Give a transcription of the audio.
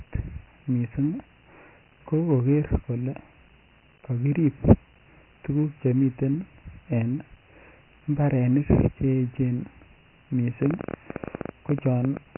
mising ko koker kole kakirip tukuk chemiten en imbarenik cheechen mising ko chon